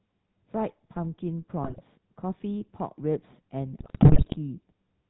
Fried Pumpkin Prawns coffee pork ribs and Mui Kee